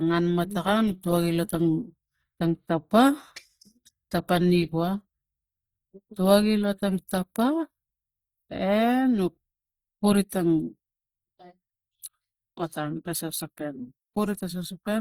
ngan motongan tuagi lo tang tapa tapa nigua tuagi lo tang tapa e nuk puri tang otang sosopan puri ta sosopan